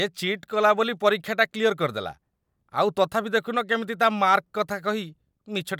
cheat କଲା ବୋଲି ପରୀକ୍ଷାଟା କ୍ଲିୟର କରିଦେଲା, ଆଉ ତଥାପି ଦେଖୁନ କେମିତି ତା' ମାର୍କ କଥା କହି ମିଛଟାରେ